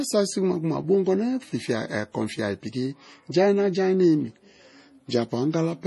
saki sigima kuma bu-ongono fifiayi konfiaye piki jai na jai na emi, japu̱ angala